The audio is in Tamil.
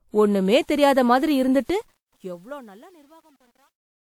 ஒண்ணுமே தெரியாத மாதிரி இருந்திட்டு எவ்வளோ நல்லா நிர்வாகம் பண்றான்